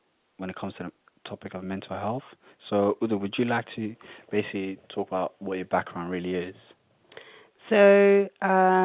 when it comes to the topic of mental health. So Udik, would you like to basically talk about what your background really is? So um,